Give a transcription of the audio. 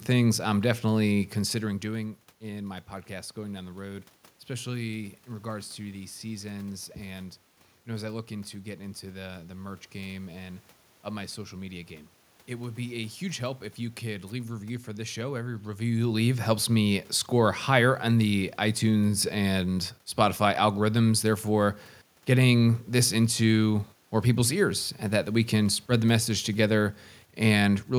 things I'm definitely considering doing in my podcast going down the road, especially in regards to the seasons and you know as I look into getting into the the merch game and uh, my social media game. It would be a huge help if you could leave a review for this show. Every review you leave helps me score higher on the iTunes and Spotify algorithms. Therefore, getting this into more people's ears and that, that we can spread the message together and really